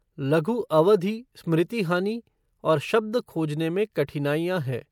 लघु अवधि स्मृति हानि और शब्द खोजने में कठिनाइयाँ हैं।